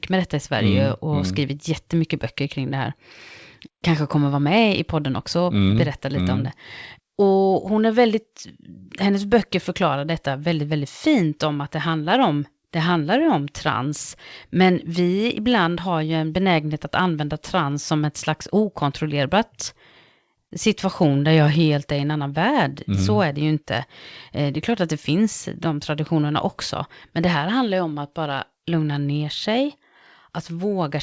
med detta i Sverige mm. och mm. skrivit jättemycket böcker kring det här, kanske kommer vara med i podden också och mm, berätta lite om mm. det. Och hon är väldigt, hennes böcker förklarar detta väldigt, väldigt fint om att det handlar om det handlar ju om trans, men vi ibland har ju en benägenhet att använda trans som ett slags okontrollerbart situation där jag helt är i en annan värld. Mm. Så är det ju inte. Eh, det är klart att det finns de traditionerna också. Men det här handlar ju om att bara lugna ner sig, att våga